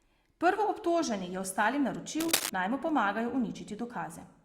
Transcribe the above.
Prvoobtoženi je ostalim naročil, naj mu pomagajo uničiti dokaze.